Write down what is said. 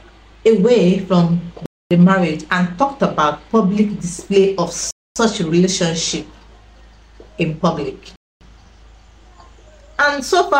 away from the marriage and talked about public display of such relationship in public. And so far,